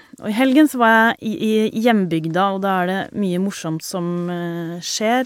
Og i helgen så var jeg i i hjembygda, og da er det mye morsomt som skjer.